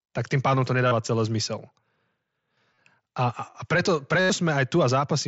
tak tým pádom to nedáva celý zmysel. A, a preto, preto sme aj tu a zápasíme